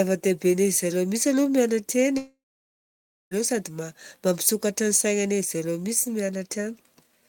zava-dehibe an'izy ireo mintsy aloha mianatra eny ireo sady mampisokatra ny saignanarizareo mintsy mianatra any.